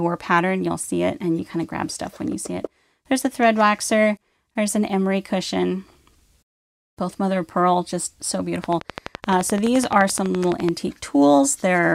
pattern, you'll see it and you kind of grab stuff when you see it. There's the thread waxer. There's an emery cushion. Both mother of pearl, just so beautiful. Uh, so these are some little antique tools. They're